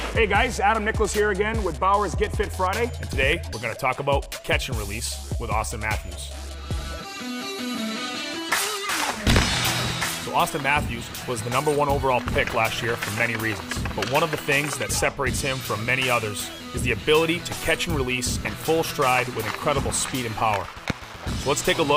Hey guys, Adam Nicholas here again with Bauer's Get Fit Friday. And today we're going to talk about catch and release with Auston Matthews. So Auston Matthews was the number one overall pick last year for many reasons. But one of the things that separates him from many others is the ability to catch and release in full stride with incredible speed and power. So let's take a look